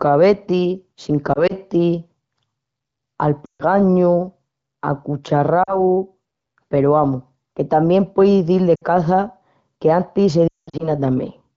cabetis, sin cabetis, alpergoñus, acucharraus... peru amus que tamién pueis dil descalça qu'enantis se diva assina tamién.